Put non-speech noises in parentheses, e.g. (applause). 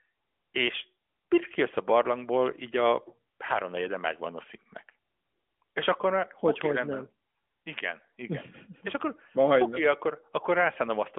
És mire kijössz a barlangból, így a háromnegyede megvan a szintnek. És akkor már... Hogy, okay, hogy nem. Igen, igen. (laughs) és akkor, oké, okay, akkor, akkor rászánom azt a